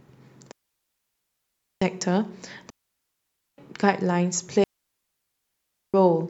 sector the guidelines play role